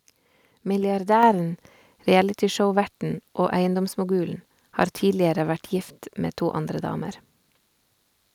Milliardæren, realityshow-verten og eiendomsmogulen har tidligere vært gift med to andre damer.